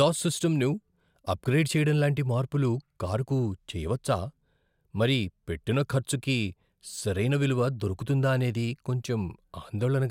Exhaust సిస్టమ్ను upgrade చేయడం లాంటి మార్పులు కారుకు చేయవచ్చా? మరి పెట్టిన ఖర్చుకి సరైన విలువ దొరుకుతుందా అనేది కొంచెం ఆందోళనగానే